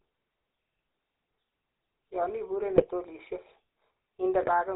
yon iburei en hotelisiek, inde bagitngung en shelbishek ab kurwet nekoto ngweny